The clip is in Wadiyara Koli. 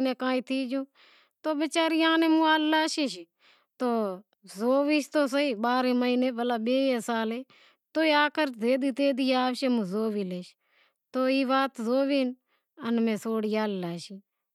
ناں کائیں تھے گیو تو وچاری ایئاں نیں زوئیس تو صحیح بارہیں مہینڑے بئے سال تو ئے زوئیس تو ای وات زوئے